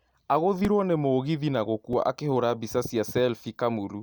Agũthiruo nĩ mũgithi na gũkua akihũra mbica cia selfie Kamulu